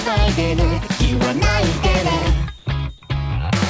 ないでね言わないでね